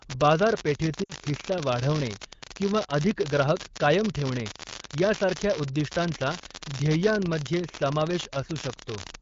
बाजारपेठेतील हिस्सा वाढवणे किंवा अधिक ग्राहक कायम ठेवणे यासारख्या उद्दिष्टांचा ध्येयांमध्ये समावेश असू शकतो.